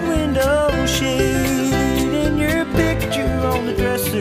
window shade, and your picture on the dresser